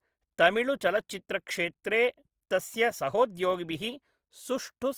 तमिळुचलच्चित्रक्षेत्रे तस्य सहोद्योगिभिः सुष्ठु